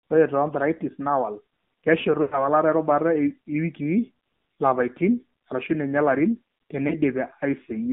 Ore tooarthritis naawal, keshetu ewalata erubata iwikii, ilapaitin, arashu ninye ilarin teneidipi aiseyie.